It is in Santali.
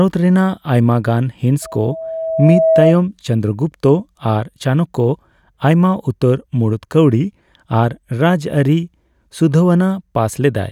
ᱨᱮᱱᱟᱜ ᱟᱭᱢᱟ ᱜᱟᱱ ᱦᱤᱥ ᱠᱚ ᱢᱤᱫ ᱛᱟᱭᱚᱢ ᱪᱚᱱᱫᱨᱚᱜᱩᱯᱛ ᱟᱨ ᱪᱟᱱᱚᱠᱚ ᱟᱭᱢᱟ ᱩᱛᱟᱹᱨ ᱢᱩᱲᱩᱛ ᱠᱟᱹᱣᱰᱤ ᱟᱨ ᱨᱟᱡᱽᱟᱹᱨᱤ ᱥᱩᱫᱷᱟᱹᱣᱱᱟ ᱯᱟᱥ ᱞᱮᱫᱟᱭ᱾